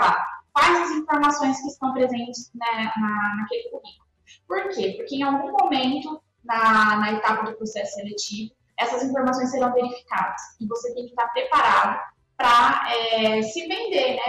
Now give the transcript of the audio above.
lá quais as informações que estão presentes né, na, naquele currículo. Por quê? Porque em algum momento, na, na etapa do processo seletivo, essas informações serão verificadas e você tem que estar preparado para é, se vender, né,